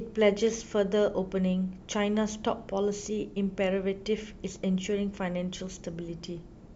it pledges further opening China's top policy imperative is ensuring financial stability